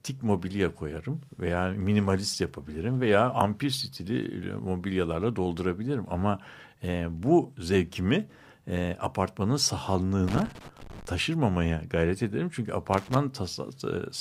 tik mobilya koyarım veya minimalist yapabilirim veya ampir stili mobilyalarla doldurabilirim. Ama e, bu zevkimi e, apartmanın sahanlığına taşırmamaya gayret ederim. Çünkü apartman e,